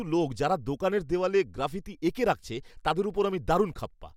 লোক যারা দোকানের দেওয়ালে গ্রাফিতি এঁকে রাখছে, তাদের ওপর আমি দারুণ খাপ্পা!